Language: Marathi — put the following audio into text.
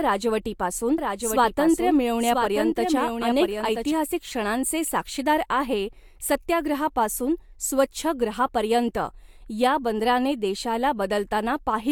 राजवटीपासून स्वातंत्र्य मिळवण्यापर्यंतच्या अनेक ऐतिहासिक क्षणांचे साक्षीदार आहे सत्याग्रहापासून स्वच्छग्रहापर्यंत, या बंदराने देशाला बदलताना पाहिले